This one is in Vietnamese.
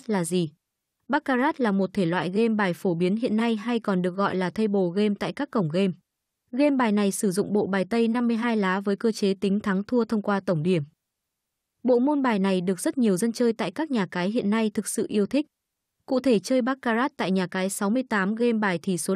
là gì. Baccarat là một thể loại game bài phổ biến hiện nay hay còn được gọi là table game tại các cổng game. Game bài này sử dụng bộ bài Tây 52 lá với cơ chế tính thắng thua thông qua tổng điểm. Bộ môn bài này được rất nhiều dân chơi tại các nhà cái hiện nay thực sự yêu thích. Cụ thể chơi Baccarat tại nhà cái 68 game bài thì số